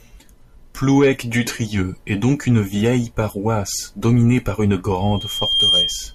Plouec-du-Trieux est donc une vieille paroisse dominée par une grande forteresse.